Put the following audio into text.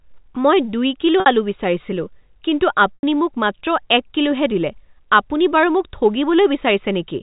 মই দুই কিলো আলু বিচাৰিছিলো কিন্তু আপুনি মোক মাত্ৰ এক কিলোহে দিলে! আপুনি বাৰু মোক ঠগিবলৈ বিচাৰিছে নেকি?